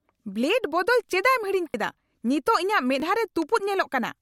Blade ᱵᱚᱫᱚᱞ ᱪᱮᱫᱟᱜᱮᱢ ᱦᱤᱲᱤᱧ ᱠᱮᱰᱟ ? ᱱᱤᱛᱚᱜ ᱤᱧᱟᱜ ᱢᱮᱫᱦᱟ ᱨᱮ ᱛᱩᱯᱩᱫ ᱧᱮᱞᱚᱜ ᱠᱟᱱᱟ !